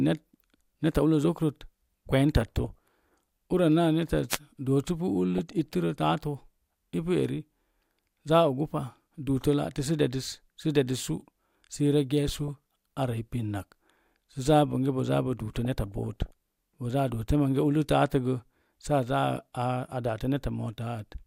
neta zokron kwentattə. Ura naa netat dootu pu ublut ittirə taatə ipu eri zaa ogu pa duuto nattə sə dediz sə dedis su. Sə i rə geesu ara i pinnak sə. Zaa do̱o̱ bongə bo duutə neta boot bo zaa a dootə mongə ublut taatə gə. Sə a zaa a daatə neta bo̱o̱t táá at